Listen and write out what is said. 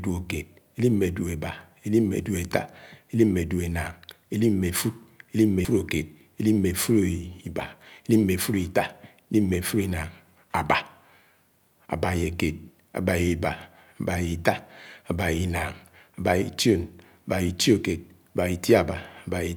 duokeed, elip-me-duoeba, elip-mé-duóetà, elip-mé-duóenàng, elip-me-efud, elip-me-efudekeed, elip-me-efudebá, elip-me-efudeta, elip-me-efudenáng, abáa, abáa-ye-kéed, abáa-ye-ìbá, abáa-ye-ìtà, abáa-ye-ìnáng, abáa-ye-ìtíón, abáa-ye-itiokéed, abáa-ye-itiàbá,